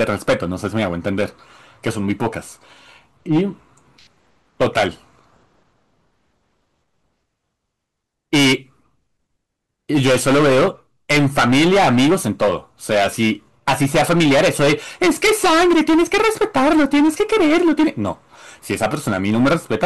respeto. No sé si me hago entender, que son muy pocas. Y total. Y Y Yo eso lo veo en familia, amigos, en todo. O sea, si así sea familiar, eso de es que es sangre, tienes que respetarlo, tienes que quererlo, tiene... No. Si esa persona a mí no me respeta,